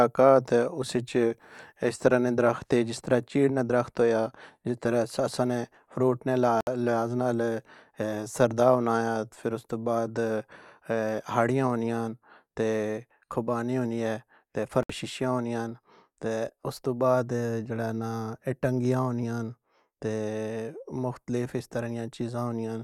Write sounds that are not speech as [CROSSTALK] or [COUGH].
علاقہ تہ اس اچ اس طرح نے درخت اے جس طرح چیڑ نا درخت ہویا, جس طرح اساں نے فروٹ نے لہاظ نال [HESITATION] سردا ہونا یا فر اُس توں بعد ہاڑیاں ہونیاں تہ خوبانی ہونی اے تہ فرششاں ہونیاں, تہ اُس توں بعد جیڑا نا ایٹنگیاں ہونیاں تہ مُختلف اس طرح نیاں چیزاں ہونیاں